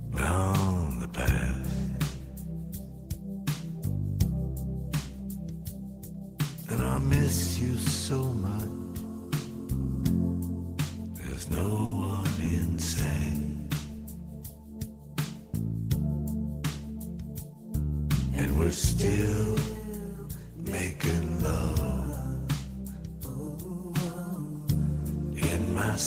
And I miss you so much. There's no one insane. And we're still making love in my